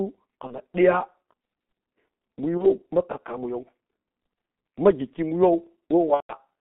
kĥammah dhiya munyi wah ma kakanmunyho ma gikhimunyho wah wala